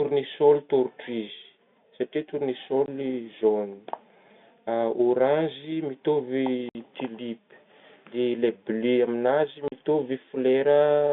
tornesoly satria tornesoly zaogny ôranzy mitovy tilipy dia ilay ble amin'azy mitovy folera